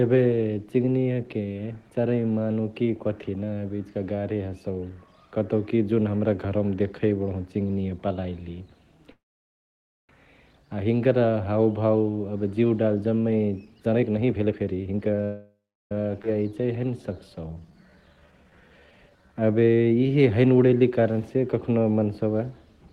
एबे चिङ्नियाके चराइ मानु कि कथी ना एबे इचिका गह्रे हसौ कतउ कि जुन हमरा घरवमा देखै बढहु चिङ्निया पलाईली अ हिन्कर हाउभाउ एबे जिउडाल जमै चराइ नहिया भेलेफेरी हिन्का उडायाए हैनो सकसउ । एबे यिहे हैने उडायली कारण से कखानो एबे मन्सवा